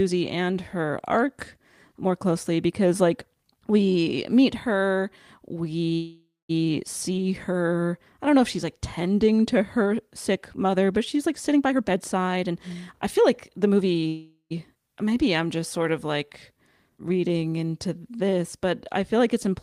Susie and her arc more closely because, like, we meet her, we see her. I don't know if she's like tending to her sick mother, but she's like sitting by her bedside. And mm. I feel like the movie, maybe I'm just sort of like reading into this, but I feel like it's